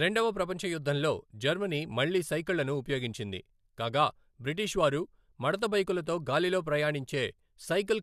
రెండవ ప్రపంచ యుద్ధంలో జర్మనీ మళ్ళీ సైకిళ్లను ఉపయోగించింది, కాగా బ్రిటిష్ వారు మడత బైకులతో గాలిలో ప్రయాణించే 'సైకిల్